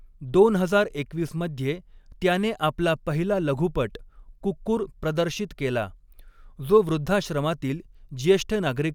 दोन हजार एकवीस मध्ये त्याने आपला पहिला लघुपट 'कुक्कुर' प्रदर्शित केला, जो वृद्धाश्रमातील ज्येष्ठ नागरिकांच्या